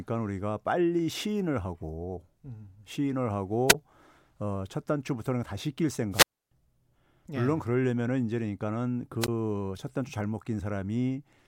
우리가 빨리 시인을 하고 음. 시인을 하고 어, 첫 단추부터는 다시 낄 생각을 예. 물론 그러려면은 이제 그러니까는 그 첫 단추 잘못 낀 사람이